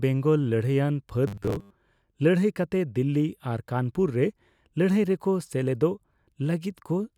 ᱵᱮᱝᱜᱚᱞ ᱞᱟᱹᱲᱦᱟᱹᱭᱟᱱ ᱯᱷᱟᱹᱫᱽ ᱫᱚ ᱞᱟᱹᱲᱦᱟᱹᱭ ᱠᱟᱛᱮ ᱫᱤᱞᱞᱤ ᱟᱨ ᱠᱟᱱᱯᱩᱨ ᱨᱮ ᱞᱟᱹᱲᱦᱟᱹᱭ ᱨᱮᱠᱚ ᱥᱮᱞᱮᱫᱚᱜ ᱞᱟᱹᱜᱤᱫᱠᱚ